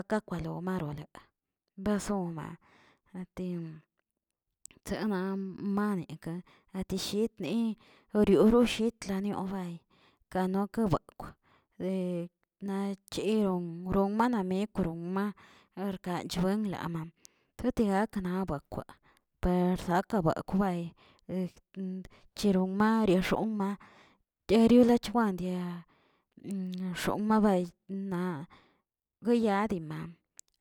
baka kwalo mar bason ma ti chsenan manekə nate shitni yoro bshetlanioꞌ bay kano ke bekwꞌ de na cheon kron mana mekwroma guerkawchenlo sotigak na bekwꞌ persake bekwꞌ cheron mar reshomꞌ erio lechwan' xonma bay naꞌ guyadin ma